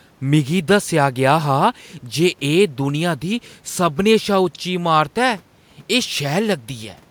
मिगी दस्सेआ गेआ हा जे एह् दुनिया दी सभनें शा उच्ची इमारत ऐ। एह् शैल लगदी ऐ!